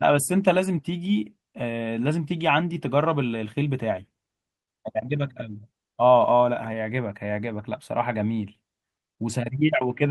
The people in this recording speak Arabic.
لا بس انت لازم تيجي آه لازم تيجي عندي تجرب ال- الخيل بتاعي هيعجبك قوي اه اه لا هيعجبك هيعجبك لا بصراحة جميل وسريع وكده